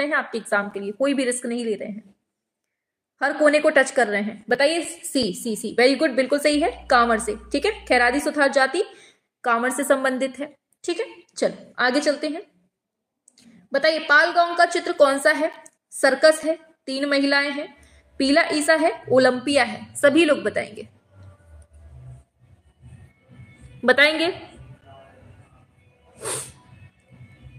रहे हैं आपके एग्जाम के लिए कोई भी रिस्क नहीं ले रहे हैं हर कोने को टच कर रहे हैं बताइए सी सी सी वेरी गुड बिल्कुल सही है कांवर से ठीक है खैरादी सुथार जाति कांवर से संबंधित है ठीक है चलो आगे चलते हैं बताइए पाल गांव का चित्र कौन सा है सर्कस है तीन महिलाएं हैं पीला ईसा है ओलंपिया है सभी लोग बताएंगे बताएंगे